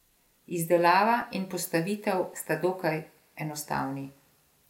Izdelava in postavitev sta dokaj enostavni.